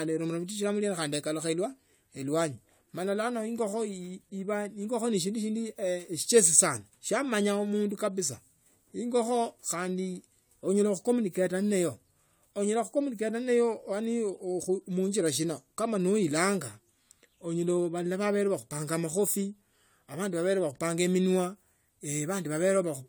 khandi urumira atiti ao khundi ekalukha elwany mala lano ingokho ino, ingokho neshindu shindu esichesi sana siamanya omundu kabisa ingokho khandi onyala kucommunicatia nayo yaani khu bakhupa makofi, abanda babele bakhupanga mnwa, bandi babele